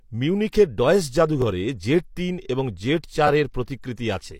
মিউনিখের Deutsches যাদুঘরে Z তিন এবং জেড চারের প্রতিকৃতি আছে